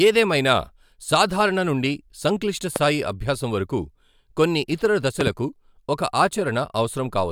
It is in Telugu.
ఏదేమైనా సాధారణ నుండి సంక్లిష్ట స్థాయి అభ్యాసం వరకు కొన్ని ఇతర దశలకు ఒక ఆచరణ అవసరం